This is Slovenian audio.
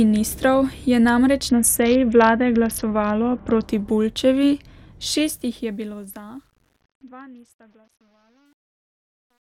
ministrov je namreč na seji vlade glasovalo proti Bulčevi, šest jih je bilo za, dva nista glasovala,